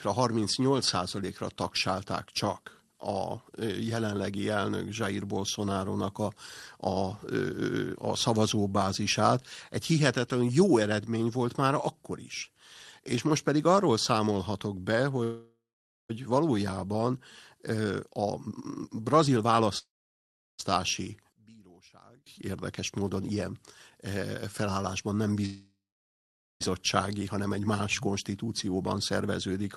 38 százalékra tagsálták csak a jelenlegi elnök Jair bolsonaro a, a, a szavazóbázisát, egy hihetetlen jó eredmény volt már akkor is. És most pedig arról számolhatok be, hogy valójában a brazil választási bíróság, érdekes módon ilyen felállásban nem bizottsági, hanem egy más konstitúcióban szerveződik